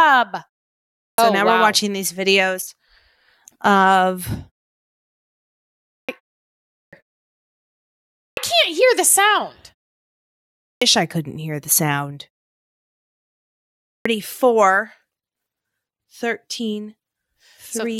oh, so now wow. we're watching these videos of. can't hear the sound. wish I couldn't hear the sound. 34, 13, three,